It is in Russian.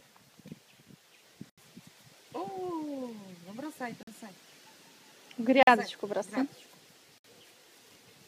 О, ну бросай, бросай. Грядочку бросай. Грядочку.